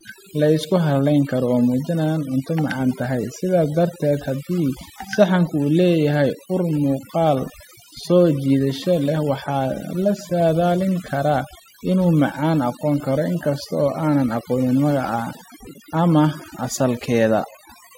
la isku halayn karo oo muujinaya in cunto macaan tahay. Sidaa darteed, haddii saxanku leeyahay ur iyo muuqaal soo jiidasho leh, waxaa la saadaalin karaa inuu macaan noqon karo inkastoo aanan aqoonin magaca ama asalkeeda